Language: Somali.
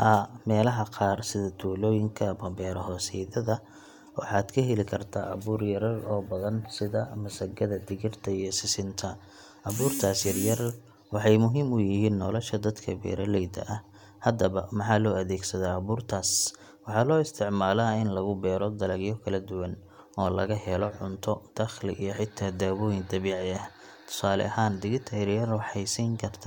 Haa, meelaha qaar sida tuulooyinka ama beero hoosaadyada, waxaad ka heli kartaa abuur yaryar oo badan sida masagada, digirta, iyo sisinta. Abuurtaas yaryar waxay muhiim u yihiin nolosha dadka beeraleyda ah. Haddaba, maxaa loo adeegsadaa abuurtaas? Waxaa loo isticmaalaa in lagu beero dalagyo kala duwan, oo laga helo cunto, dakhli, iyo xitaa dawooyin dabiici ah. Tusaale ahaan, digirta yaryar waxay siin kartaa